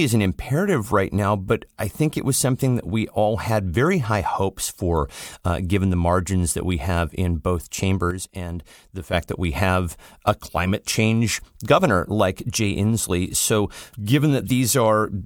is an imperative right now, but I think it was something that we all had very high hopes for, uh, given the margins that we have in both chambers and the fact that we have a climate change governor like Jay Inslee. So, given that these are